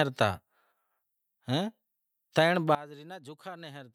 نہرتا، ترن باجھری ناں جوکھا نہرتا